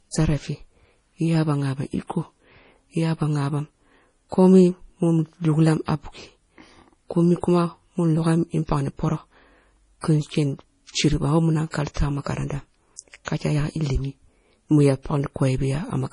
zarafi mu ya ba ngha bam iko mu ya ba ngha bam komi boh nguglam ah bini kom, kuma boh nlogham kin pagni poroh kin ken nshiryi ba woh munam ka lutah makaranta ka kya yag ilimi muya pagni koye biya ah